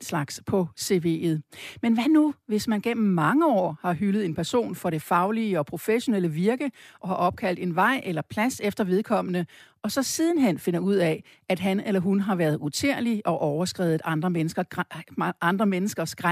slags på CV'et. Men hvad nu, hvis man gennem mange år har hyldet en person for det faglige og professionelle virke, og har opkaldt en vej eller plads efter vedkommende, og så sidenhen finder ud af, at han eller hun har været utærlig og overskrevet andre, mennesker, andre menneskers